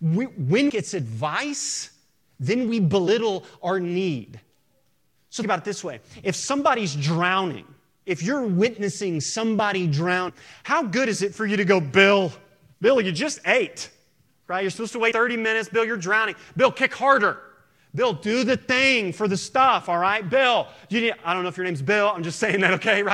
we, when it's advice, then we belittle our need. So about it this way if somebody's drowning, if you're witnessing somebody drowning, how good is it for you to go, Bill, Bill, you just ate, right? You're supposed to wait 30 minutes. Bill, you're drowning. Bill, kick harder. Bill, do the thing for the stuff, all right? Bill, do you need, I don't know if your name's Bill, I'm just saying that, okay,